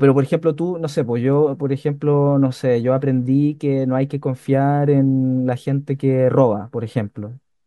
pero por ejemplo tú, no sé, pues yo, por ejemplo, no sé, yo aprendí que no hay que confiar en la gente que roba, por ejemplo.